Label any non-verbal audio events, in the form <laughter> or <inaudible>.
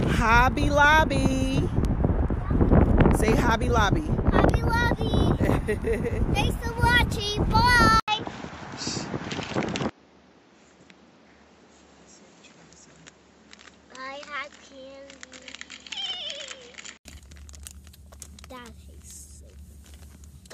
Hobby Lobby. Say Hobby Lobby. Hobby Lobby. <laughs> Thanks for watching. Bye. I had candy. That is so good.